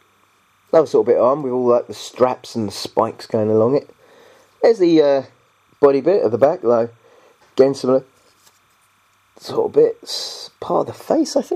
Another sort of bit of arm with all like the straps and the spikes going along it. There's the uh, body bit at the back though. Again, similar sort of bits. Part of the face, I